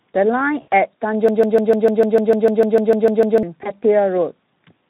The Line At Tanjong and Petir Road